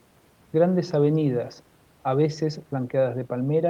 Grandes avenidas, a veces flanqueadas de palmeras,